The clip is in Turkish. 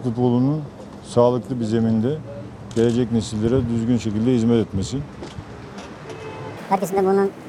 futbolunun sağlıklı bir zeminde gelecek nesillere düzgün şekilde hizmet etmesi. Herkesin de bunun